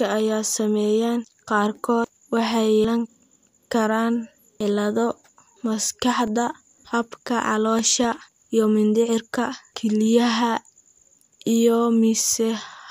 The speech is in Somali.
ay saameeyeen qaarkood waxay yeelan karaan cillado maskaxda, habka caloosha iyo mindhicirka, kelyaha, iyo mise